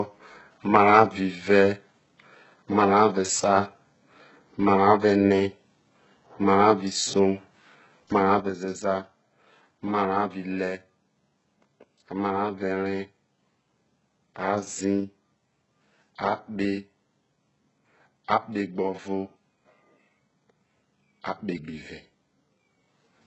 amata avo we amara avo esa amara avo ene amara avo isio amara avo erza amara avo ihre amara avo eree azie akpe gbovo akpegbive